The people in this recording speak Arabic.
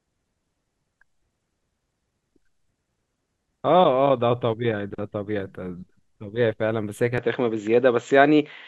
اه اه ده طبيعي ده طبيعي ده طبيعي فعلا بس هي كانت رخمة بزيادة بس يعني